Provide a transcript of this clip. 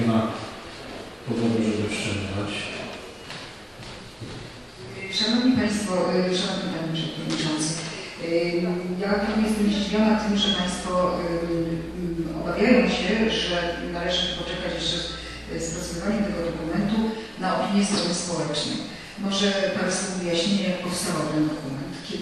ma powodu, żeby wstrzymywać. Szanowni Państwo, Szanowny Panie Przewodniczący, ja jestem zdziwiona tym, że Państwo obawiają się, że należy poczekać jeszcze z procedowaniem tego dokumentu na opinię strony społecznej. Może Państwu wyjaśnienie, jak powstał ten dokument. Kiedy